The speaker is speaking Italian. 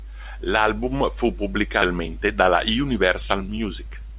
L'album fu pubblicato inizialmente dalla Universal Music.